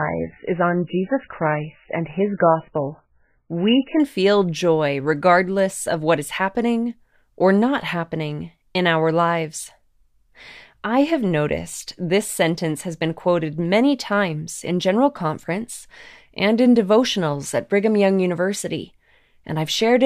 lives is on Jesus Christ and his gospel, we can feel joy regardless of what is happening or not happening in our lives. I have noticed this sentence has been quoted many times in General Conference and in devotionals at Brigham Young University, and I've shared